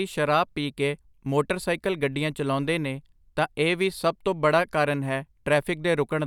ਸ਼ਰਾਬ ਪੀ ਕੇ ਮੋਟਰਸਾਈਕਲ ਗੱਡੀਆਂ ਚੱਲਾਉਂਦੇ ਨੇ ਤਾਂ ਇਹ ਵੀ ਸਭ ਤੋਂ ਬੜਾ ਕਾਰਨ ਹੈ ਟ੍ਰੈਫਿਕ ਦੇ ਰੁਕਣ